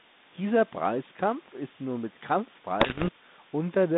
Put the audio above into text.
Dieser Preiskampf ist nur mit Kampfpreisen unter